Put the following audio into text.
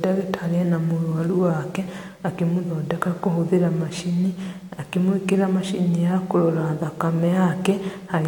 ndagĩtarĩ arĩ na mũrũaru wake akĩmũthondeka kũhũthĩra macini, akĩmwĩkĩra macini ya kũrora thakame yake harĩa